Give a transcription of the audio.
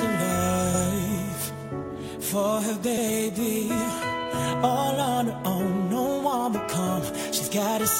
a life for her baby, all on her own mom will come. She's gotta